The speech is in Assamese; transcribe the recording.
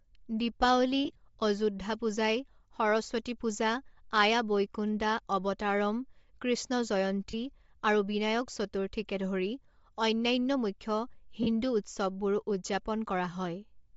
দীপাৱলী, অযোদ্ধা পূজাই, সৰস্বতী পূজা, আয়া বৈকুণ্ডা অৱতাৰম, কৃষ্ণ জয়ন্তী আৰু বিনায়ক চতুৰ্থীকে ধৰি অন্যান্য মুখ্য হিন্দু উৎসৱবোৰো উদযাপন কৰা হয়।